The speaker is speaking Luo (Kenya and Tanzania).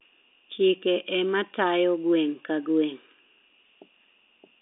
Chike ema tayo gweng` ka gwemg`.